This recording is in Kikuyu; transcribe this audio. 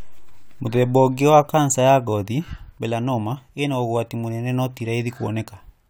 Mũthemba ũngĩ wa cancer ya ngothi, melanoma, ĩna ũgwati mũnene no ti raithi kũoneka.